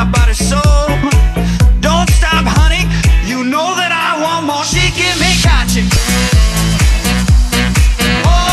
body's so Don't stop, honey, you know that I want more She give me gotcha All